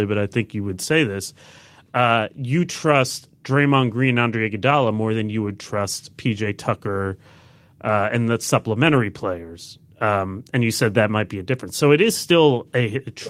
but I think you would say this. Uh, you trust Draymond Green and Andre Iguodala more than you would trust PJ Tucker uh, and the supplementary players. Um, and you said that might be a difference. So it is still a, a